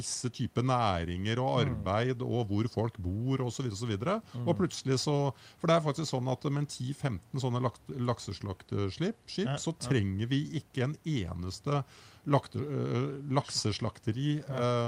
visse typer næringer og mm. arbeid, og hvor folk bor osv. Og, så videre, og, mm. og plutselig så For det er faktisk sånn at om en 10-15 sånne lak lakseslakteskip, ja, ja. så trenger vi ikke en eneste lakter, uh, lakseslakteri uh,